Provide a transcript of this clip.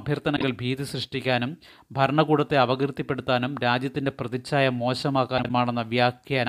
അഭ്യർത്ഥനകൾ ഭീതി സൃഷ്ടിക്കാനും ഭരണകൂടത്തെ അപകീർത്തിപ്പെടുത്താനും രാജ്യത്തിൻ്റെ പ്രതിച്ഛായ മോശമാക്കാനുമാണെന്ന വ്യാഖ്യാനം